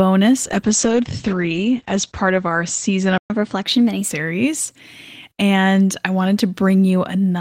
bonus episode three as part of our Season of Reflection miniseries. And I wanted to bring you another